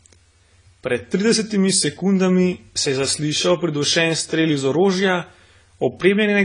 Pred tridesetimi sekundami se je zaslišal pridušen strel iz orožja, opremljenega